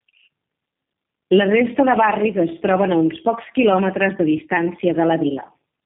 La resta de barris es troben a uns pocs quilòmetres de distància de la Vila.